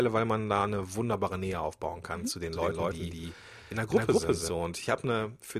weil man da eine wunderbare Nähe aufbauen kann mhm. zu den Leuten, die in der Gruppe sind. So und ich habe eine für